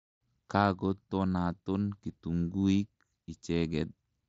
Kako tonaton kitunguik icheket.